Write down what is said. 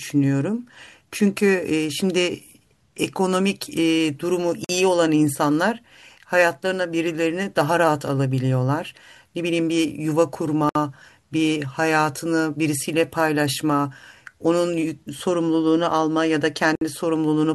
düşünüyorum. Çünkü e, şimdi ekonomik e, durumu iyi olan insanlar hayatlarına birilerini daha rahat alabiliyorlar. Ne bileyim bir yuva kurma, bir hayatını birisiyle paylaşma, onun yük- sorumluluğunu alma ya da kendi sorumluluğunu